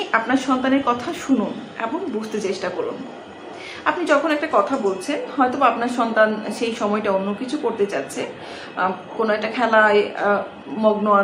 আপনার সন্তানের কথা শুনুন এবং বুঝতে চেষ্টা করুন আপনি যখন একটা কথা বলছেন হয়তো আপনার সন্তান সেই সময়টা অন্য কিছু করতে চাচ্ছে কোনো একটা খেলায় মগ্ন